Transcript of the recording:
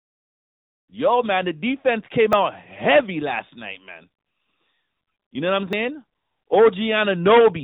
Yo, man, the defense came out heavy last night, man. You know what I'm saying? OG Anunoby